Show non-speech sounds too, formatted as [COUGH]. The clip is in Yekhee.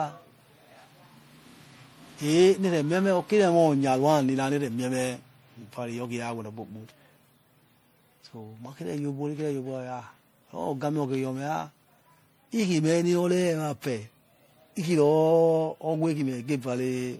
[UNINTELLIGIBLE] neremie meh okire emo onyara nira neremje meh ikare iyo khira weno okpupu si makhere. Ikhere yor obora ogame okheyome ha hekhime nirore wafe ikhiro are khimegevare